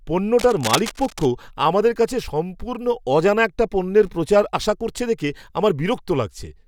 পণ্যটার মালিকপক্ষ আমাদের কাছে সম্পূর্ণ অজানা একটা পণ্যের প্রচার আশা করছে দেখে আমার বিরক্ত লাগছে।